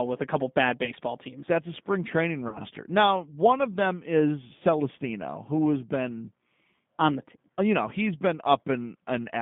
with a couple bad baseball teams. That's a spring training roster. Now, one of them is Celestino, who has been on the team. Uh, you know, he's been up and an